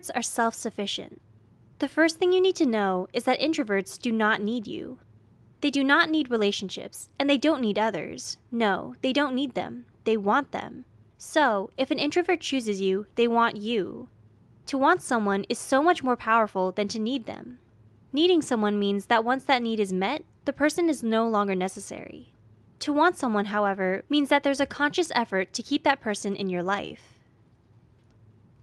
are self sufficient. The first thing you need to know is that introverts do not need you. They do not need relationships, and they don't need others. No, they don't need them. They want them. So, if an introvert chooses you, they want you. To want someone is so much more powerful than to need them. Needing someone means that once that need is met, the person is no longer necessary. To want someone, however, means that there's a conscious effort to keep that person in your life.